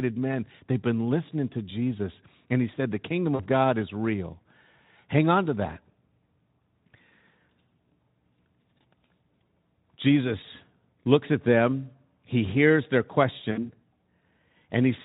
men, they've been listening to Jesus, and he said, The kingdom of God is real. Hang on to that. Jesus looks at them, he hears their question, and he